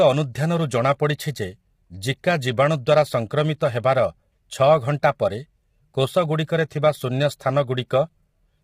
ଅନୁଧ୍ୟାନରୁ ଜଣାପଡ଼ିଛି ଯେ ଜିକା ଜୀବାଣୁ ଦ୍ୱାରା ସଂକ୍ରମିତ ହେବାର ଛଅ ଘଣ୍ଟା ପରେ କୋଷଗୁଡ଼ିକରେ ଥିବା ଶୂନ୍ୟ ସ୍ଥାନଗୁଡ଼ିକ